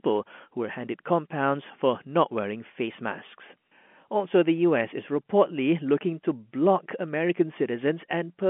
people who were handed compounds for not wearing face masks. Also, the US is reportedly looking to block American citizens and